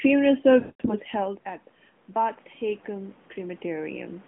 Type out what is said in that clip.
funeral service was held at Bath's Haycombe Crematorium.